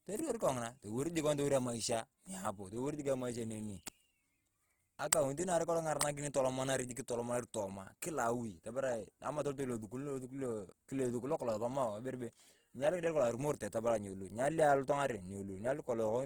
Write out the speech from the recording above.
Toliwor kong’ina, toliwor jik emaisha apo toliwor jik emaisha neni. Akaunti naa arai kolong king’arakini tolomanari jik tolomanari tomaa kilaa awi tamarae amaa tolotoi losukulio, kilaa esukul lokolong esomao, ibere bee nyalu ng’ide lukolong arumorete, tamarae nyelu, nyalu lukolong ekakinetai, tumarae nyelu,